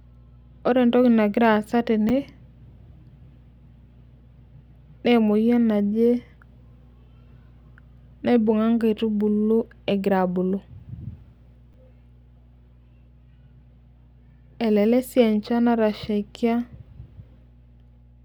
Ore entoki nagira aasa tene na emoyian naje naibunga nkaitubulu egira abulu elelek si aa enchan natashiakia